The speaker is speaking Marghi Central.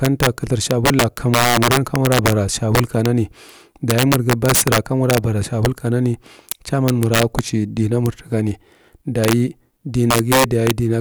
kamta khurry shabula kunah umur ka mur bara. Shabul kana doye marghi bas sir ka mur bara shabul kanan ka buchi dima ur, daya dimaghi dimaghiye daye dima